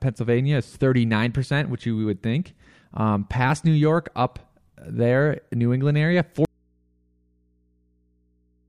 Pennsylvania is 39%, which you would think. Um, past New York, up there, New England area, Uh,